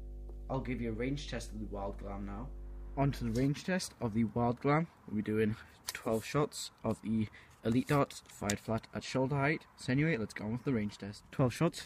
I'll give you a range test of the Wild Glam now. Onto the range test of the Wild Glam. We'll be doing 12 shots of the Elite Darts fired flat at shoulder height. So anyway, let's go on with the range test. 12 shots